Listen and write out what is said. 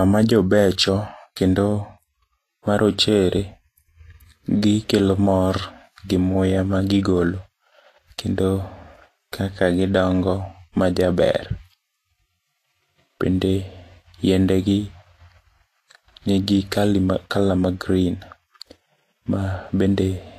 majobecho, kendo marochere gikelo mor gi muya magigolo, kendo kaka gidongo majaber, bende yiendegi nigi kala ma green mabende